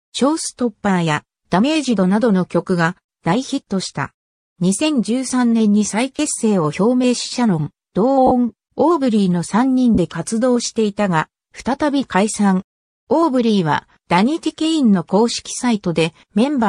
ショーストッパーやダメージドなどの曲が大ヒットした。2013年に再結成を表明しシャノン、ドーン、オーブリーの3人で活動していたが、再び解散。オーブリーはダニティ・ケインの公式サイトでメンバ